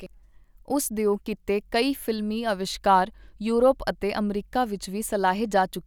ਉਸ ਦਿਓ ਕੀਤੇ ਕਈ ਫ਼ਿਲਮੀ ਅਵਿਸ਼ਕਾਰ ਯੋਰਪ ਅਤੇ ਅਮਰੀਕਾ ਵਿੱਚ ਵੀ ਸਲਾਹੇ ਜਾ ਚੁਕੇ